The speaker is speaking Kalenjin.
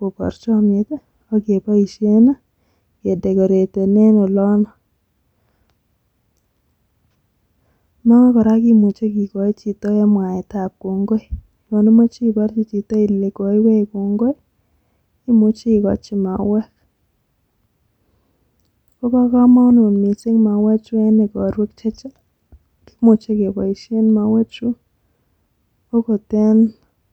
kora. kikachin.